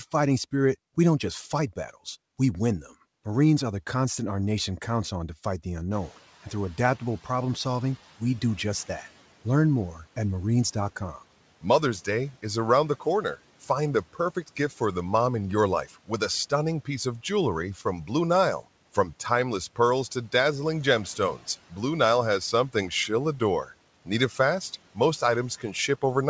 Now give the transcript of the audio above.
fighting spirit, we don't just fight battles, we win them. Marines are the constant our nation counts on to fight the unknown. And through adaptable problem solving, we do just that. Learn more at marines.com. Mother's Day is around the corner. Find the perfect gift for the mom in your life with a stunning piece of jewelry from Blue Nile. From timeless pearls to dazzling gemstones, Blue Nile has something she'll adore. Need it fast? Most items can ship overnight.